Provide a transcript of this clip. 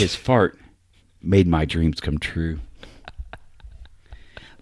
his fart made my dreams come true.